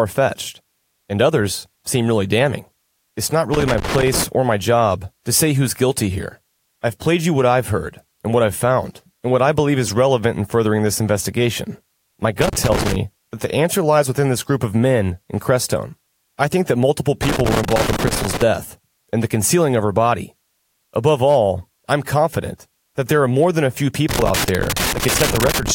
fetched, and others seem really damning. It's not really my place or my job to say who's guilty here. I've played you what I've heard and what I've found, and what I believe is relevant in furthering this investigation. My gut tells me that the answer lies within this group of men in Crestone. I think that multiple people were involved in Kristal's death and the concealing of her body. Above all, I'm confident that there are more than a few people out there that could set the record